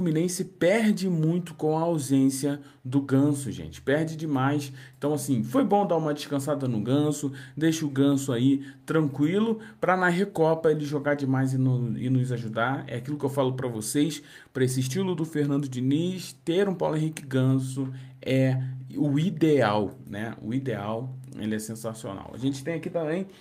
Fluminense perde muito com a ausência do Ganso, gente. Perde demais. Então assim, foi bom dar uma descansada no Ganso, deixa o Ganso aí tranquilo para na Recopa ele jogar demais e, no, e, nos ajudar. É aquilo que eu falo para vocês, para esse estilo do Fernando Diniz, ter um Paulo Henrique Ganso é o ideal, né? O ideal, ele é sensacional. A gente tem aqui também